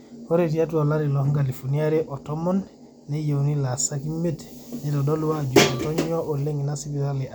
ore tiatwa olari loonkalifuni are otomon neyieuni ilaasak imiet neitodolu ajo etonyuaa oleng ina sipitali